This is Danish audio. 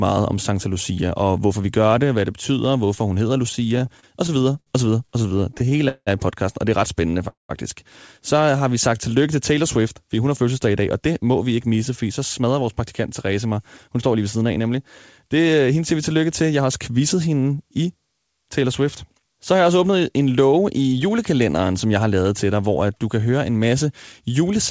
meget om Santa Lucia, og hvorfor vi gør det, hvad det betyder, hvorfor hun hedder Lucia, osv., osv., osv. Det hele er i podcast, og det er ret spændende faktisk. Så har vi sagt tillykke til Taylor Swift, fordi hun har fødselsdag i dag, og det må vi ikke misse, fordi så smadrer vores praktikant Therese mig. Hun står lige ved siden af nemlig. Det, øh, hende siger vi tillykke til. Jeg har også quizzet hende i Taylor Swift. Så har jeg også åbnet en låge i julekalenderen, som jeg har lavet til dig, hvor at du kan høre en masse julesange